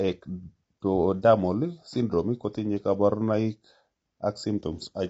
Oculoectodermal syndrome kotinye kaborunoik ak symptoms achon